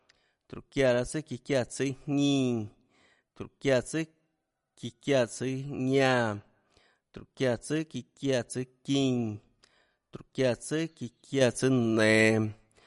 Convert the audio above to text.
tróhå çiáã tsùâ çíã çiáã tsùâ jñínã. tróhå çiáã tsùâ çíã çiáã tsùâ ñánã. tróhå çiáã tsùâ çíã çiáã tsùâ çínã. tróhå çiáã tsùâ çíã çiáã tsùâ nenå.